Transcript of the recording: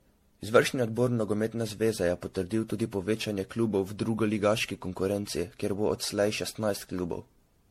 Izvršni odbor nogometne zveze je potrdil tudi povečanje klubov v drugoligaški konkurenci, kjer bo odslej šestnajst klubov.